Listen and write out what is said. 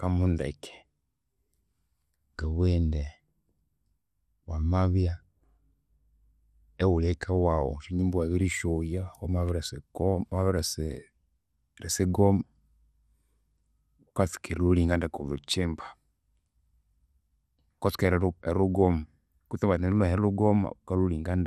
ndeke, ngabughe indi wamabya ighuli eka waghu esyanjimba iwabirisyoya wamabirisigoma wamabirisi erisigoma, ghukatsuka erilulinga ndeke olhukyimba. Ghukatsuka eri- erilhugoma kutse wamaghana erilhugoma,